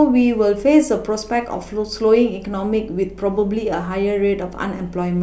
we will face the prospect of the slowing economy with probably a higher rate of unemployment